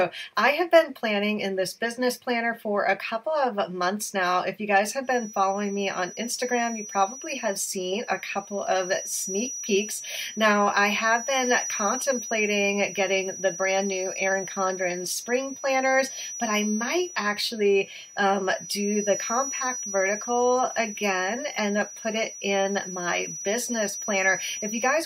I have been planning in this business planner for a couple of months now if you guys have been following me on Instagram, you probably have seen a couple of sneak peeks. Now, I have been contemplating getting the brand new Erin Condren spring planners, but I might actually um, do the compact vertical again and put it in my business planner. If you guys